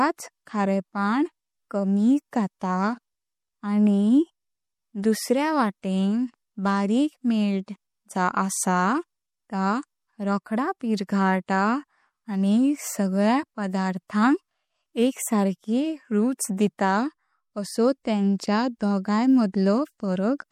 खरपां कमी जाता आनी दुसऱ्या वातेन् बारिक मिठ जा असा ता रोकदा विरगळता आनी सगळ्या पदार्थाक एकसारकी रूच देता असो तेन्च्या दोघां मध्ये लो फरक